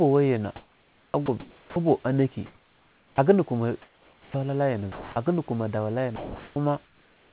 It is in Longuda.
yina, a gub kwabo a nake hagana kumah sholala yinaga, hagana kumah dawalayina kuma